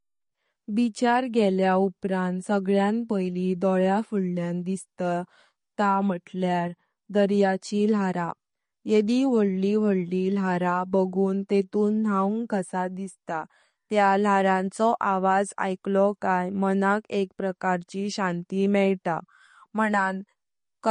बीचार गेल्या उप्रान सांगल्यान पैली डोल्या फुडल्यां दिसता ता मुतल्यार दर्याची लाहरा, येदी वोडली वोडली लाहरा बागून तेतुन न्हाऊंग कसा दिसता, त्या लाहरांचो आवज ऐकलो कय मनाक एक प्रकार ची शांती मेइतां, मनान